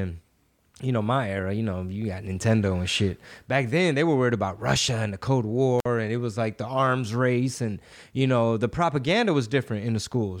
then you know my era you know you got nintendo and shit back then they were worried about russia and the cold war and it was like the arms race and you know the propaganda was different in the schools